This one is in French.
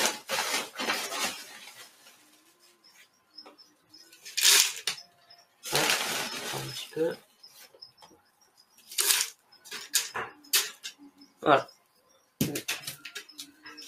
Voilà.